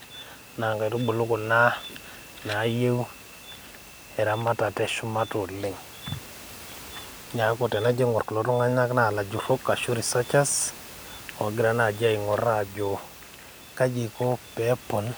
naa inkaitubulu kuna nayieu eramatata eshumata oleng niaku tenajo aing'orr kulo tung'anak naa ilajurrok ashu reseachers ogira naaji aing'orr aajo kaji eiko peepon